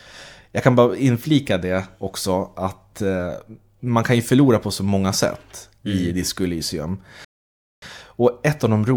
Jag kan bara inflika det också att eh, man kan ju förlora på så många sätt mm. i Disco Elysium. Och ett av de